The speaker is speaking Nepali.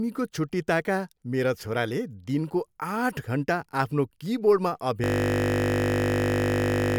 गर्मीको छुट्टी ताका मेरा छोराले दिनको आठ घन्टा आफ्नो किबोर्डमा अभ्यास